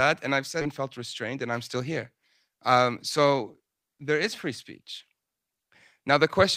and I've said felt restrained and I'm still here. Um, so there is free speech. Now, the question